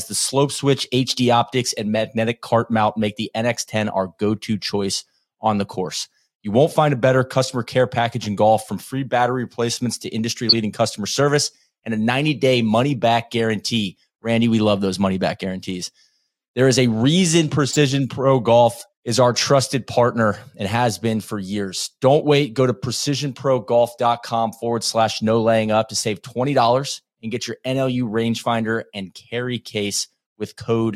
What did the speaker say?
the slope switch, HD optics, and magnetic cart mount make the NX10 our go to choice on the course. You won't find a better customer care package in golf from free battery replacements to industry leading customer service and a 90 day money back guarantee. Randy, we love those money back guarantees. There is a reason Precision Pro Golf is our trusted partner and has been for years. Don't wait. Go to precisionprogolf.com forward slash no laying up to save $20 and get your NLU rangefinder and carry case with code